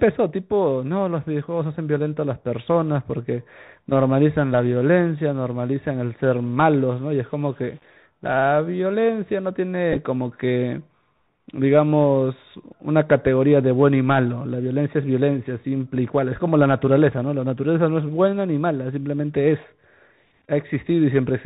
empezó, tipo, no, los videojuegos hacen violento a las personas porque normalizan la violencia, normalizan el ser malos, ¿no? Y es como que la violencia no tiene como que digamos, una categoría de bueno y malo. La violencia es violencia, simple y cual. Es como la naturaleza, ¿no? La naturaleza no es buena ni mala, simplemente es, ha existido y siempre